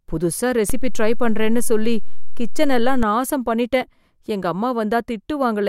புதுசா recipe try பண்றேன்னு சொல்லி கிச்சன் எல்லாம் நாசம் பண்ணிட்டேன் எங்க அம்மா வந்து திட்டுவாங்களே